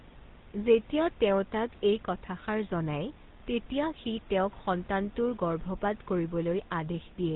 যেতিয়া তেওঁ তাক এই কথাষাৰ জনায়, তেতিয়া সি তেওঁক সন্তানটোৰ গৰ্ভপাত কৰিবলৈ আদেশ দিয়ে।